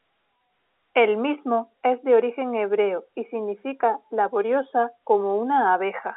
El mismo es de origen hebreo y significa "laboriosa como una abeja".